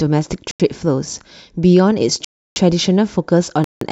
domestic trade flows beyond its traditional focus on